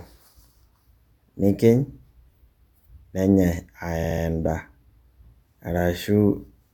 Nikiny, nenyai ah endaa. Arashu